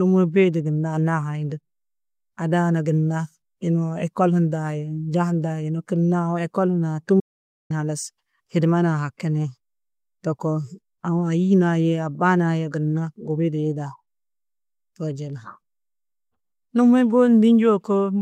numo bui-ĩ du gunna anna-ã hayundu. Ada-ã na gunna yunu êkol hundã, anja hundã yunu gunna aũ êkol naa tômui halas hidima na hakini to koo. Aũ ayî hunã yê abba hunã gunna gubidi yida to jila. Numi-ĩ bui-ĩ du njûo koo